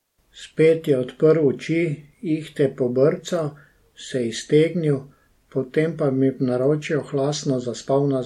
Spet je odprl oči, ihte pobrcal, se iztegnil, potem pa mi v naročju hlastno zaspal